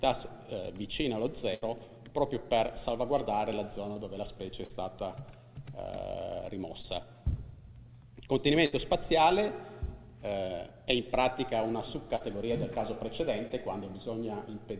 eh, vicina allo zero proprio per salvaguardare la zona dove la specie è stata eh, rimossa. Il contenimento spaziale eh, è in pratica una subcategoria del caso precedente quando bisogna